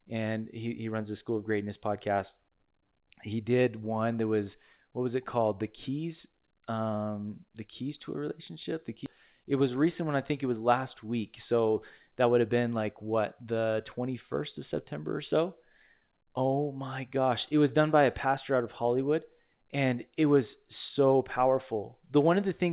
and he he runs the School of Greatness podcast. He did one that was what was it called? The keys, um, the keys to a relationship, the keys It was recent when I think it was last week, so that would have been like what the 21st of September or so Oh my gosh. It was done by a pastor out of Hollywood and it was so powerful. The one of the things